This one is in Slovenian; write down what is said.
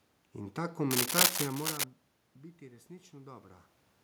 In ta komunikacija mora biti resnično dobra.